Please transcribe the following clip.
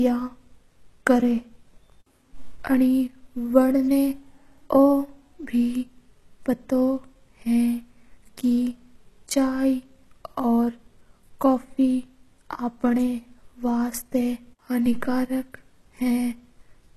करा हा जैसा के कोल्ड कॉफी हॉट कॉफी हवा और सब लोग ना पतो हा के चाय और कॉफी अपन वास्ता हां ई कारक हुआ